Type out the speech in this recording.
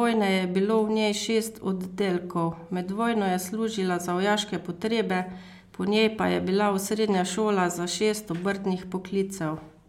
vojne je bilo v njej šest oddelkov, med vojno je služila za vojaške potrebe, po njej pa je bila osrednja šola za šest obrtnih poklicev.